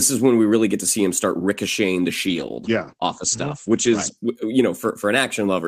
is when we really get to see him start ricocheting the shield yeah. off of mm-hmm. stuff, mm-hmm. which is, right. you know, for, for an action lover,